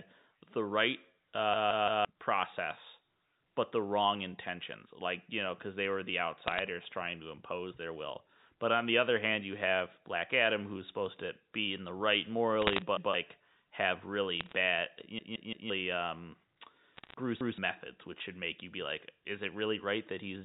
the right um, process but the wrong intentions like you know because they were the outsiders trying to impose their will but on the other hand you have black adam who's supposed to be in the right morally but like have really bad you know have really um gruesome methods, which should make you be like, is it really right that he's